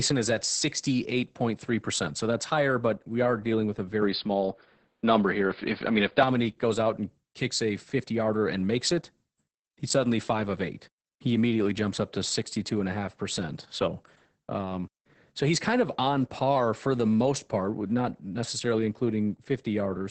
is at 68.3%. So that's higher, but we are dealing with a very small number here. If, if I mean, if Dominik goes out and kicks a 50 yarder and makes it, he's suddenly five of eight. He immediately jumps up to 62.5%. So, um, so he's kind of on par for the most part, not necessarily including 50 yarders,